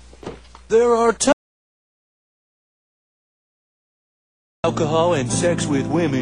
There are times alcohol and sex with women